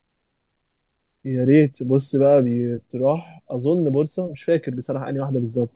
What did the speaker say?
يا ريت بص بقى بتروح أظن بورصة مش فاكر بصراحة أنهي واحدة بالظبط